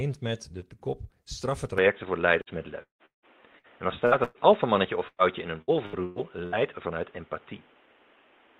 begint met de, de kop straffe trajecten voor leiders met lef. En dan staat er: het alfamannetje of vrouwtje in een wolvenroedel leidt vanuit empathie.